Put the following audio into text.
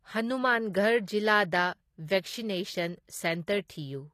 ꯍꯅꯨꯃꯥꯟꯒꯔ ꯖꯤꯂꯥꯗ vaccination centre ꯊꯤꯌꯨ꯫